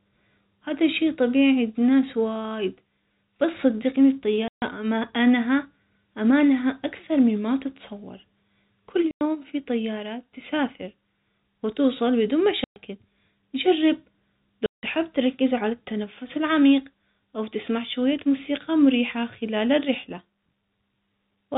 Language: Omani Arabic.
هذا شي طبيعي بناس وايد. بس صدقيني الطيارة امانها اكثر مما تتصور كل يوم في طيارات تسافر وتوصل بدون مشاكل جرب تركز على التنفس العميق او تسمع شوية موسيقى مريحة خلال الرحلة